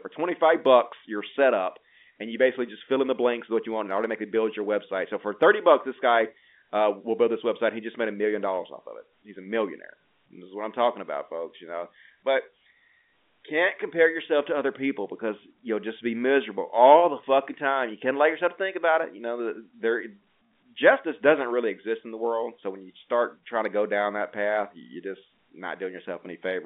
for twenty five bucks, you're set up, and you basically just fill in the blanks with what you want, and automatically build your website. So for thirty bucks, this guy uh, will build this website. He just made a million dollars off of it. He's a millionaire. And this is what I'm talking about, folks. You know, but can't compare yourself to other people because you'll just be miserable all the fucking time. You can't let yourself think about it. You know, there justice doesn't really exist in the world. So when you start trying to go down that path, you're just not doing yourself any favors.